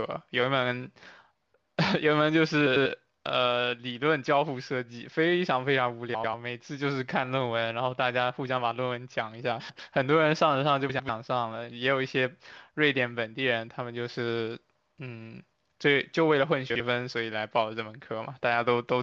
课。有一门，有一门就是呃理论交互设计，非常非常无聊。每次就是看论文，然后大家互相把论文讲一下。很多人上着上就不想上了，也有一些瑞典本地人，他们就是嗯，这就为了混学分，所以来报了这门课嘛。大家都都